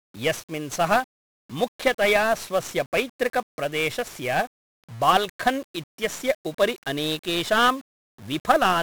यस्मिन् सः मुख्यतया स्वस्य पैतृकप्रदेशस्य बाल्खन् इत्यस्य उपरि अनेकेषां विफलानां